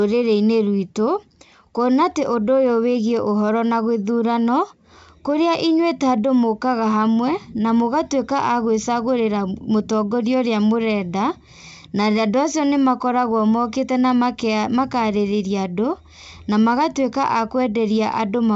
rũrĩrĩ-inĩ rwitũ, kuona atĩ ũndũ ũyũ wĩgiĩ ũhoro na gĩthurano, kũrĩa inyuĩ ta andũ mũkaga hamwe, na mũgatuĩka a gwĩcagũrĩra mũtongori ũrĩa mũrenda, na andũ acio nĩmakoragwo mokĩte na meka makarĩrĩria andũ, na magatuĩka a kwenderia andũ